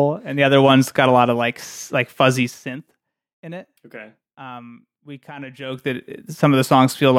and the other one's got a lot of like like fuzzy synth in it. Okay. Um, we kind of joke that some of the songs feel